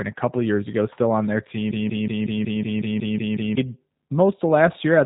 a couple years ago, still on their team. played most of last year had